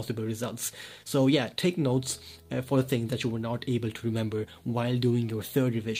possible results. So, yeah, take notes uh, for the things that you were not able to remember while doing your third revision.